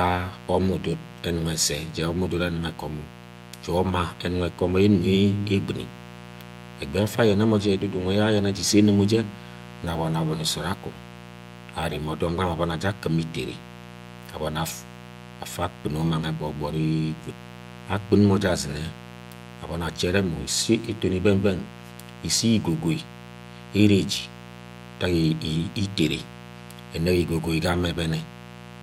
ga ome udud enung ese ja ome udud enung ekọmo ja oma enung ekomo ye enung egbɨ̃m egbe afa ayene mo de edudu nwe ise enɨ̃mo je, nọ aboni awuni sood akung aneme odom gang nwe aboni aja akɨ̃m itere abo̱ni afu akpɨ̃n oma nwe gbogbori gwud akɨ̃n mo je azine aboni achere mọ ise-etoni beng beng ise ye igogi ene eji ntak e-e-e- itere enege igogi ga ama ebene